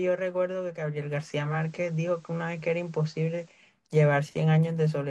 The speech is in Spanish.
yo recuerdo que Gabriel García Márquez dijo que una vez que era imposible llevar cien años de